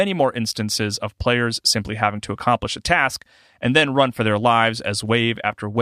many more instances of players simply having to accomplish a task and then run for their lives as wave after